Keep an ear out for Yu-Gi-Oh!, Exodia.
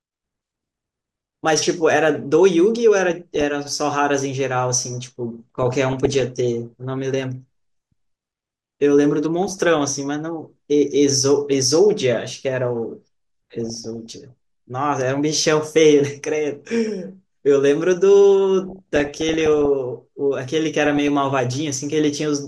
Mas, tipo, era do Yugi ou era, era só raras em geral, assim, tipo, qualquer um podia ter? Eu Não me lembro. Eu lembro do Monstrão, assim, mas não. E- Exo, Exodia, acho que era o. Exodia. Nossa, era um bichão feio, né, credo? Eu lembro do. Daquele. O, o- aquele que era meio malvadinho, assim, que ele tinha os,